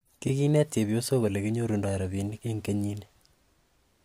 Kiginet chepyosok olekinyorundoo rapinik en kenyini